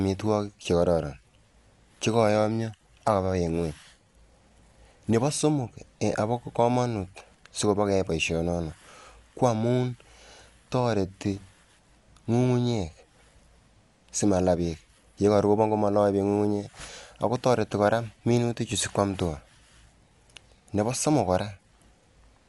amitwogik chekororon che koyomnyo ak koba beek ngweny. Nebo somok agoba komonut sikeyai boisioni ko amun toreti ng'ung'nyek simalaa beek, ye karobon komoloe beek ng'ung'unyek ago toreti kora minutik chu sikoam tuga. Nebo somok kora